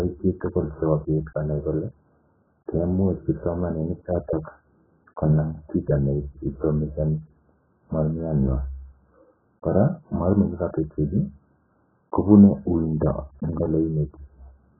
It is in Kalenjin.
chitugul sikobit konai kole, kemuch kipsomaninik chotok konam kito ne isomeshani mwalimuiyot nywa. Kora, mwalimuinik ap betusiek chu, kobune uindo eng ole inetishie.